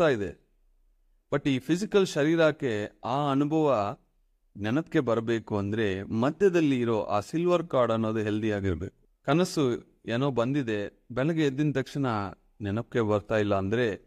ಇದೆ ಬಟ್ ಈ ಫಿಸಿಕಲ್ ಶರೀರಕ್ಕೆ ಆ ಅನುಭವ ನೆನಪಿಗೆ ಬರಬೇಕು ಅಂದರೆ ಮಧ್ಯದಲ್ಲಿ ಇರೋ ಆ ಸಿಲ್ವರ್ ಕಾರ್ಡ್ ಅನ್ನೋದು ಹೆಲ್ದಿಯಾಗಿರಬೇಕು ಕನಸು ಏನೋ ಬಂದಿದೆ ಬೆಳಗ್ಗೆ ಎದ್ದಿನ ತಕ್ಷಣ ನೆನಪಿಗೆ ಬರ್ತಾ ಇಲ್ಲ ಅಂದರೆ